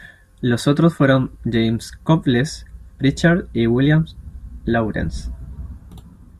Los otros fueron James Cowles Prichard y William Lawrence.